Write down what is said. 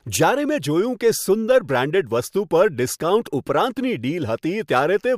જ્યારે મેં જોયું કે સુંદર, બ્રાન્ડેડ વસ્તુ પર ડિસ્કાઉન્ટ ઉપરાંતની ડીલ હતી ત્યારે તે